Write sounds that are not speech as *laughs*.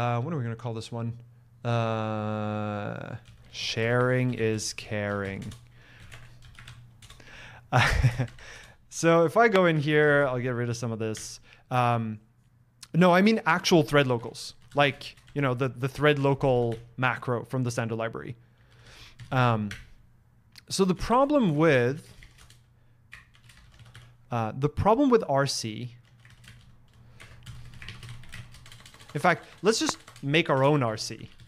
uh, what are we going to call this one? Uh, sharing is caring. *laughs* so if I go in here, I'll get rid of some of this. Um, no, I mean actual thread locals, like, you know, the, the thread local macro from the standard library. Um, so the problem with uh, the problem with RC, in fact, let's just make our own RC